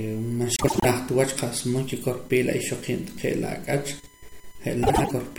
man xajunaj ta wach qa's moo kikorpii la ixoqiib' taqee' la ak'ach je' laa' nakorpii